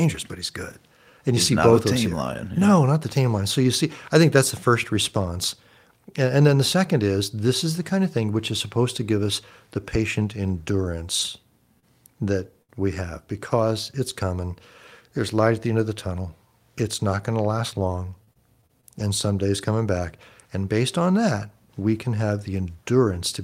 dangerous, but he's good and you He's see both the team lion. Yeah. No, not the team lion. So you see, I think that's the first response. And then the second is this is the kind of thing which is supposed to give us the patient endurance that we have because it's coming. There's light at the end of the tunnel. It's not going to last long. And some days coming back. And based on that, we can have the endurance to